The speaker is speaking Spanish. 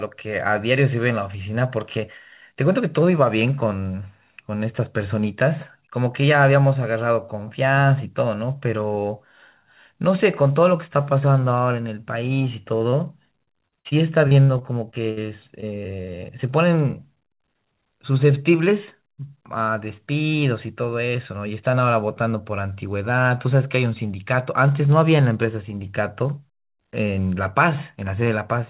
lo que a diario se ve en la oficina, porque te cuento que todo iba bien con, con estas personitas, como que ya habíamos agarrado confianza y todo, ¿no? Pero... No sé, con todo lo que está pasando ahora en el país y todo, sí está viendo como que es, eh, se ponen susceptibles a despidos y todo eso, ¿no? Y están ahora votando por antigüedad. Tú sabes que hay un sindicato. Antes no había en la empresa sindicato en La Paz, en la sede de La Paz,